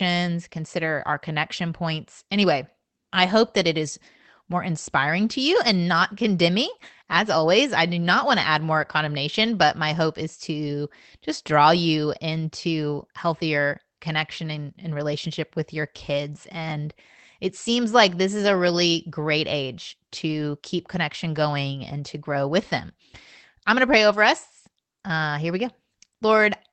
consider our connection points. Anyway, I hope that it is more inspiring to you and not condemning. As always, I do not want to add more condemnation, but my hope is to just draw you into healthier connection and, and relationship with your kids. And it seems like this is a really great age to keep connection going and to grow with them. I'm going to pray over us uh, here we go. Lord,